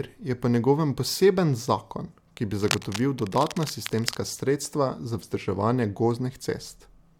je po njegovem poseben zakon, ki bi zagotovil dodatna sistemska sredstva za vzdrževanje gozdnih cest.